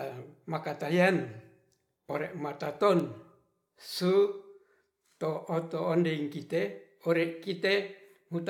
makatalian ore makaton suu to oto ondei kite ore kite